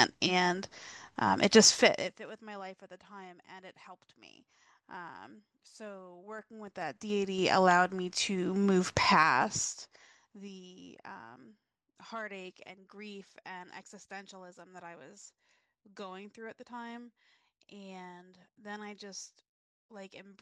and um, it just fit. It fit with my life at the time and it helped me. Um, so working with that deity allowed me to move past the um, heartache and grief and existentialism that I was going through at the time. And then I just like